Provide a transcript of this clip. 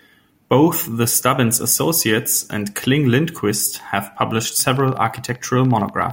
Both The Stubbins Associates and Kling-Lindquist have published several architectural monographs.